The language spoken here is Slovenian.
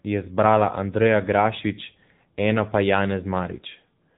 je zbrala Andreja Grašič, eno pa Janez Marič.